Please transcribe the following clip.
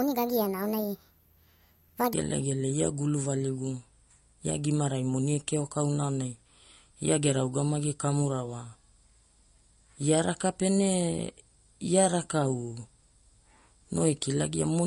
moni ga giaana aonai vagelele ia guluvaligu ia gimarai moni ekeokauna aonai ia gera ugamagi kamura wa ia raka pene ia rakau no e kilagia moni